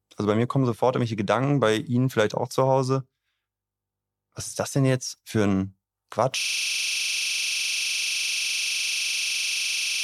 Also bei mir kommen sofort irgendwelche Gedanken, bei Ihnen vielleicht auch zu Hause. Was ist das denn jetzt für ein Quatsch